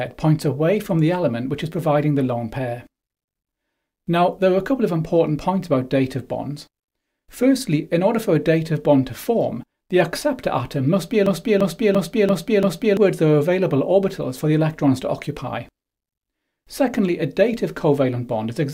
points away from the element which is providing the lone pair. Now, there are a couple of important points about dative bonds. Firstly, in order for a dative bond to form, the acceptor atom must be words, there are available orbitals for the electrons to occupy. Secondly, a dative covalent bond is